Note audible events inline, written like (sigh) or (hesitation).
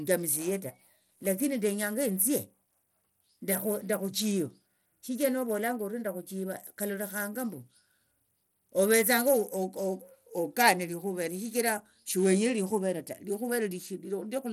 shilinjamisie ta lakini ndenyanga enthie ndakhuchiva shichira novolanga ndakhuchiva kalolekhanga mbu ovetsanga (hesitation) okanire likhuva elo shichira shiwenyere likhuva elo ta likhuva elo likhuyanzisie